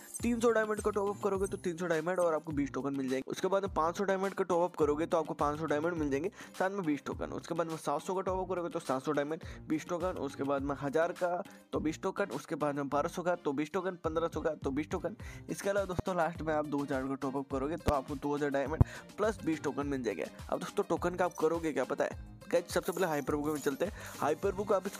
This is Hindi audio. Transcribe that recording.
तीन सौ डायमंड का टॉपअप करोगे तो तीन सौ डायमंड और आपको बीस टोकन मिल जाएंगे उसके बाद पाँच सौ डायमंड का टॉपअप करोगे तो आपको पाँच सौ डायमंड मिल जाएंगे साथ में बीस टोकन उसके बाद में सात सौ का टॉपअप करोगे तो सात सौ डायमंड बीस टोकन उसके बाद में हज़ार का का तो बीस टोकन उसके बाद में बारह सौ का तो बीस टोकन पंद्रह सौ का तो बीस टोकन इसके अलावा दोस्तों लास्ट में आप दो हज़ार का टॉपअप करोगे तो आपको दो हज़ार डायमंड प्लस बीस टोकन मिल जाएगा अब दोस्तों टोकन का आप करोगे क्या पता है कैच सबसे पहले हाइपर बुक में चलते हैं हाइपर बुक आप इसको